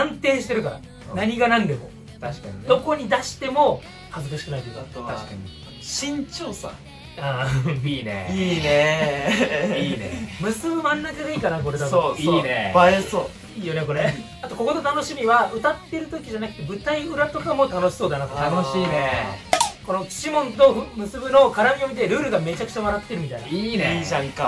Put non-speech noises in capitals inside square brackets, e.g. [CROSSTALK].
安定してるから、何が何でも確かに、ね、どこに出しても恥ずかしくないというかあとは確かに身長差ああ [LAUGHS] いいねいいねいいね結ぶ真ん中がいいかなこれだとそういいね映えそういいよねこれあとここの楽しみは歌ってる時じゃなくて舞台裏とかも楽しそうだな楽しいねこの岸本と結ぶの絡みを見てルールがめちゃくちゃ笑ってるみたいないいねいいじゃんか